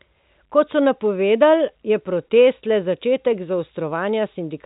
Kot so napovedali, je protest le začetek zaostrovanja